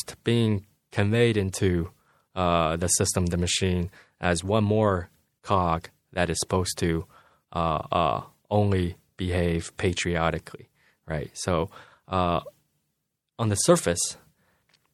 being conveyed into uh, the system, the machine, as one more cog that is supposed to uh, uh, only behave patriotically, right? So uh, on the surface,